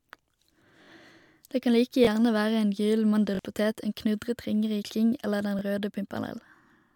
Det kan like gjerne være en gyllen mandelpotet, en knudret ringeriking eller den røde pimpernell.